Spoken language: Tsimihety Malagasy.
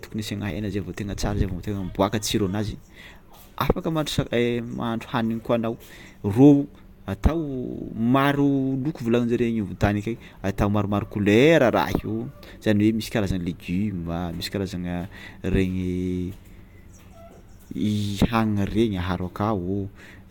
tokony asiagna hena zay vao tegna tsara zay vao tegna miboàka tsironazy, afaka mahandro sa- mahandro hanigny koa anao rô atao maro loko volanin-jareo agnivon-tany aketo, atao maromaro kolera raha io zany hoe misy karazany legioma, misy karazagna regny hagnana regny aharo akao ô,